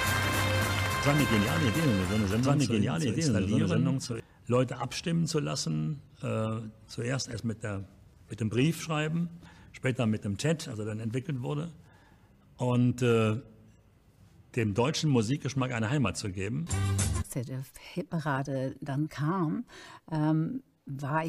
war eine geniale Idee, so eine Sendung zu, in, zu installieren, Leute abstimmen zu lassen. Äh, zuerst erst mit, der, mit dem Brief schreiben, später mit dem Chat, also dann entwickelt wurde. Und äh, dem deutschen Musikgeschmack eine Heimat zu geben. Als der Hitparade dann kam, ähm, war